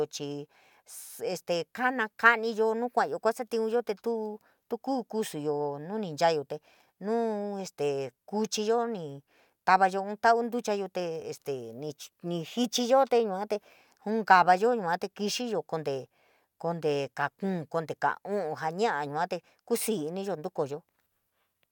chii, este kana kana ka’aniyo nuu kua’ayo kasatiunyo te tuu tu kuu kusuyo, nuu ni nchayo te este ni ni jichiyo te yua te junkavayo, yua te kixiyo konte konte kaa kuun, kaa u’u, ja ña’a yua te kusíí iniyo te ntukoyo.